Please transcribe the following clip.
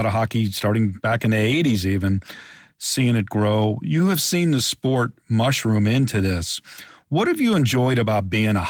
of hockey starting back in the 80s, even seeing it grow, you have seen the sport mushroom into this. What have you enjoyed about being a